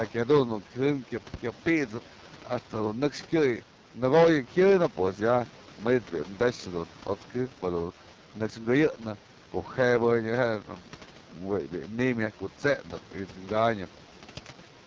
que jadun je jën kya pit'sëp a'axta du nëxk kyëy, nëkoyë kyënë, manytë bi'i te'ex je jo'ot këkpë jadun nëxk këyëjnë kujbënyëp jenëp, bi'i niy myaj kut'sejnëp manytë kanyëp.